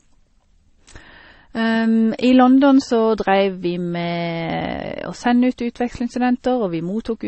I London så dreiv vi med å sende ut utvekslingsstudenter, og vi mottok